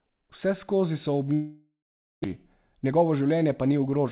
Vseskozi so ob njegovo življenje pa ni ogroženo.